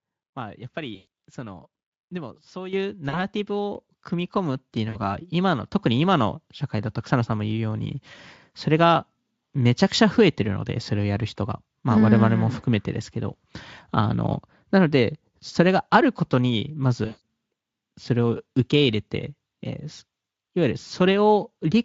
まあ、やっぱり、その、でも、そういうナラティブを組み込むっていうが、今の、特に今の社会だと、草野さんも言うように、それがめちゃくちゃ増えてるので、それをやる人が。まあ、我々も含めてですけど、あの、なので、それがあることに、まず、それを受け入れて、えー、いわゆるそれを理